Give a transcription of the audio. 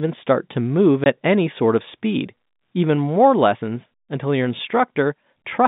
start to move at any sort of speed, even more lessons until your instructor trusts